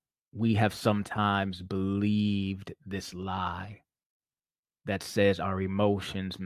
we have sometimes believed this lie that says our emotions